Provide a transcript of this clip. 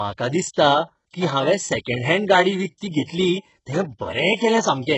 म्हाका दिसता की हांवें सॅकॅंड हॅंड गाडी विकती घेतली तें बरें केलें सामकें.